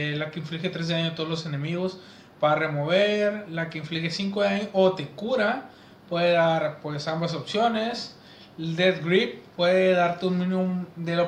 la que inflige 3 de daño a todos los enemigos para remover la que inflige 5 de daño o te cura. Puede dar pues ambas opciones. El Grip puede darte un minion del